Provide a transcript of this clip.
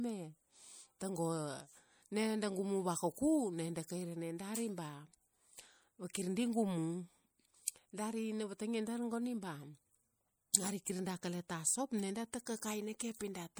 mame. Tago, na da gumu vakuku, na da kairene dari ba, vakir di gumu. Dari ina vatangia dar goni ba, ari kir da kale ta sop, na data kakaina ke pi data,